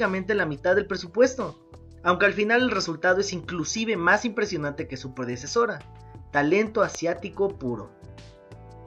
la mitad del presupuesto, aunque al final el resultado es inclusive más impresionante que su predecesora, talento asiático puro.